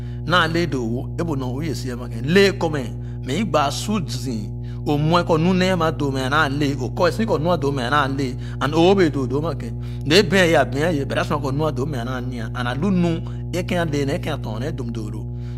naa lee doo mo e bu nor ue ibee si ama keh kɔ mɛ mɛ i gba su zii-zii o kɔ ikɔ nu nee ama doo mɛ a naa le o kɔ kɔ naa doo naa le and o bee doo doo ama ken o e bea yena bɛa ye but a sua kɔ nu a doo mɛ a naa niya and a lu nu ken alee nee ken a tɔn nee dum doo lo